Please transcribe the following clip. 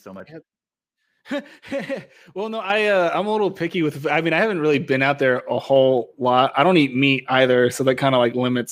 so much. well, no, I uh, I'm a little picky with. I mean, I haven't really been out there a whole lot. I don't eat meat either, so that kind of like limits